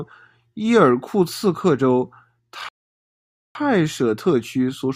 伊尔库茨克州泰舍特区所